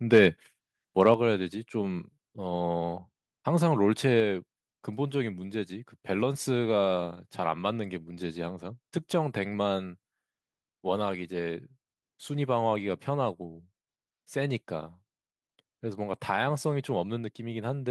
근데 뭐라 그래야 되지? 좀, 어, 항상 롤체의 근본적인 문제지. 그 밸런스가 잘 안 맞는 게 문제지, 항상. 특정 덱만 워낙 이제 순위 방어하기가 편하고 세니까. 그래서 뭔가 다양성이 좀 없는 느낌이긴